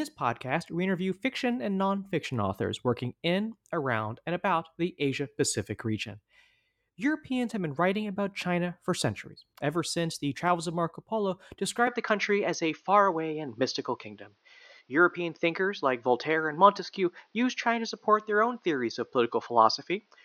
this podcast, we interview fiction and nonfiction authors working in, around, and about the Asia Pacific region. Europeans have been writing about China for centuries, ever since the travels of Marco Polo described the country as a faraway and mystical kingdom. European thinkers like Voltaire and Montesquieu used China to support their own theories of political philosophy.